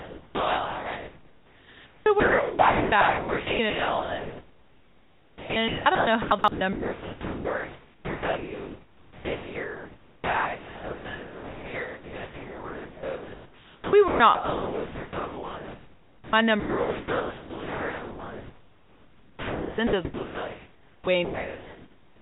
honest. Why lie, right? So we're back in the back and we're taking it all in. And I don't know how the number system worked for how you would pick your bag to open or pick your, you know, pick your ornament to open. But we were not among the first couple ones my number was relatively far down the line, and Lucinda's was like way near the end.